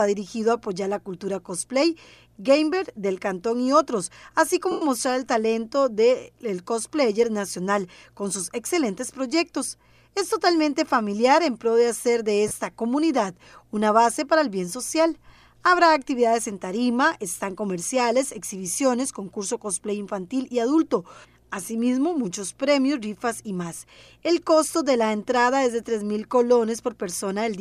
va dirigido a apoyar la cultura cosplay, gamer del cantón y otros, así como mostrar el talento del el cosplayer nacional con sus excelentes proyectos es totalmente familiar en pro de hacer de esta comunidad una base para el bien social. Habrá actividades en tarima, están comerciales, exhibiciones, concurso cosplay infantil y adulto, Asimismo, muchos premios, rifas y más. El costo de la entrada es de 3.000 colones por persona el